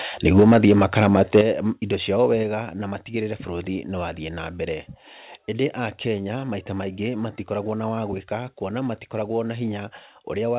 nĩgũo mathiĩ makaramate indo ciao wega na matĩgĩrĩre bũrũri nĩ wathiĩ na mbere. ĩndĩ akenya maita maingĩ matĩkoragwo na wagwĩka kũona matĩkoragwo na hinya ũrĩa